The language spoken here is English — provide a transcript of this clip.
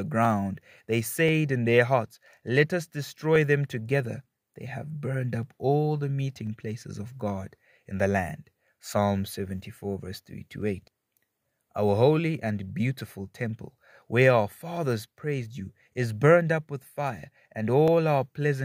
ground. They said in their hearts, Let us destroy them together. They have burned up all the meeting places of God in the land. Psalm 74, verse 3 to 8. Our holy and beautiful temple, where our fathers praised you, is burned up with fire, and all our pleasant